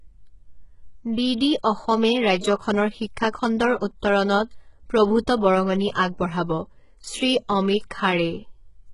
DD অসমে ৰাজ্যখনৰ শিক্ষাখণ্ডৰ উত্তৰণত প্ৰভূত বৰঙণি আগবঢ়াবঃ শ্ৰী অমিত খাড়ে